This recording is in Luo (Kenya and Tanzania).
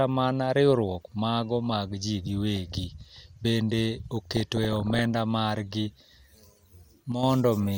mana riwruog mago mag jii giwegi bende okete omenda mar gi mondo mi